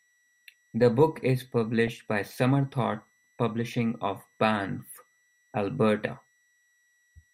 The book is published by Summerthought Publishing of Banff, Alberta.